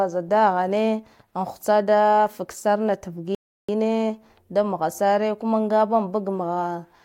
mbazda hane an hutsada fuksarna tfgine da muhasare kuma nga bukmha